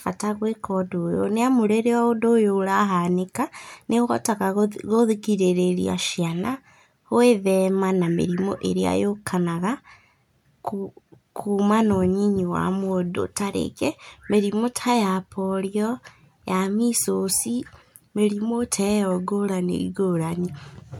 bata gwĩka ũndũ ũyũ, nĩamu rĩrĩa ũndũ ũyũ ũrahanĩka nĩũhotaga kũrigĩrĩria ciana gwĩthema na mĩrimũ ĩrĩa yũkanaga kuma na ũnyinyi wa mũndũ, ta rĩngĩ mĩrimũ ta ya polio ya measles, mĩrimũ ta ĩyo ngũrani ngũrani.